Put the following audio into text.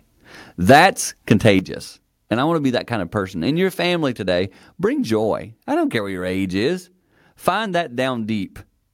That's contagious. And I want to be that kind of person. In your family today, bring joy. I don't care what your age is. Find that down deep